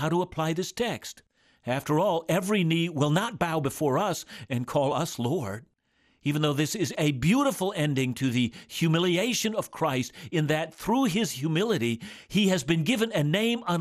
how to apply this text. After all, every knee will not bow before us and call us Lord. Even though this is a beautiful ending to the humiliation of Christ, in that through his humility, he has been given a name